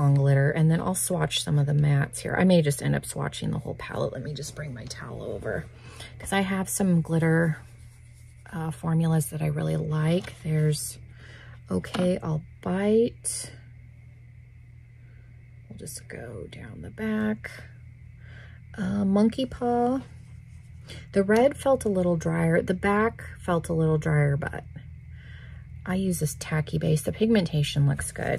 on glitter, and then I'll swatch some of the mattes here. I may just end up swatching the whole palette. Let me just bring my towel over, because I have some glitter uh, formulas that I really like. There's Okay, I'll bite. We'll just go down the back. Uh, monkey paw. The red felt a little drier. The back felt a little drier, but I use this tacky base. The pigmentation looks good.